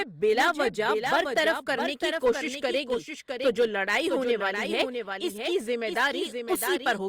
مجھے بلا وجہ برطرف کرنے کی کوشش کرے گی تو جو لڑائی ہونے والی ہے اس کی ذمہ داری